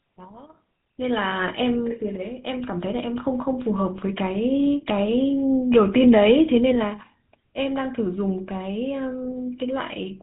đó nên là em từ đấy em cảm thấy là em không không phù hợp với cái cái routine đấy thế nên là em đang thử dùng cái um, cái loại